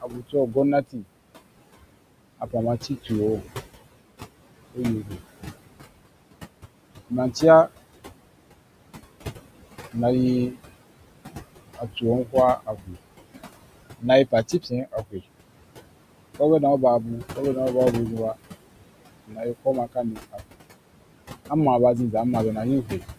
a butso gonati, apa ma ci cì o u yu hwe. U mbyam ciya nna yi a coi hu’a, a hwe, nna yi pa ci pyim a hwe ko be dan u ba bu ko be dan u bau bu zun ba nna yi ko ma kani a hwe, am ma ba zhin zam ma na yim hwe,